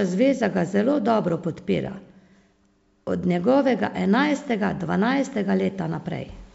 zveza ga zelo dobro podpira od njegovega enajstega, dvanajstega leta naprej.